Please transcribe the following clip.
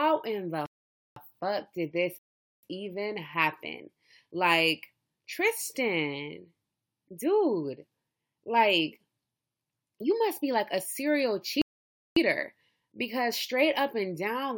how in the fuck did this even happen? Like, Tristan, dude, like, you must be like a serial cheater because straight up and down,